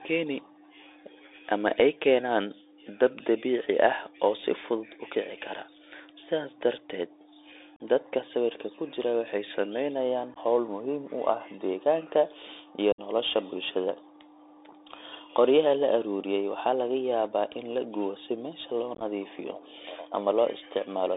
ay keenaan dab dabiici ah oo si fudud u kici kara. Sidaas darteed, dadka sawirka ku jira waxay sameynayaan hawl muhiim u ah deegaanka iyo nolosha bulshada. Qoryaha la ururiyay waxaa laga yaabaa in la gubo si meesha loo nadiifiyo, ama loo isticmaalo